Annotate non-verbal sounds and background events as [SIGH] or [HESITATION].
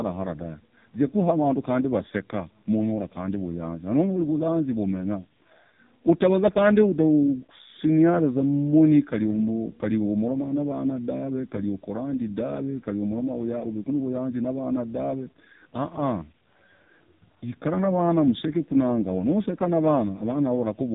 dahv [HESITATION] zikuuavanduu wesekah no nonyolah ku vuyazii utakavakuu kandii usinyolah vuzaa mmoni kandii usekauu navaa dahv [HESITATION] kalii urandii dahv [HESITATION] kaliurah uvukuu navuyazii navanaa dahv [HESITATION] :aaaaaa"hikarah navanah msikekuunangavoo nosekan navanah wakuvolah